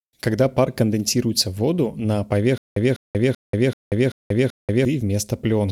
Когда пар конденсируется в воду, на поверхности воды вместо пленки.